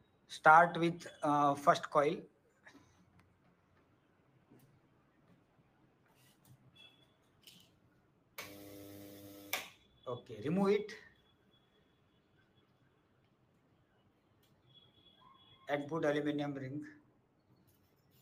start with first coil okay remove it and put aluminium ring